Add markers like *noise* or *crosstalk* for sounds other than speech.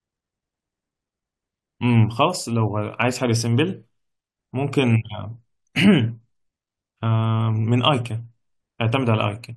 امم خلاص لو عايز حاجة سيمبل ممكن *clears throat* آه، آه، من أيكا اعتمد على ايكن